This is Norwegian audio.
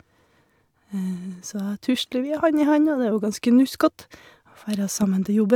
Så tusler vi hand i hand, og det er jo ganske nuskat å færra sammen til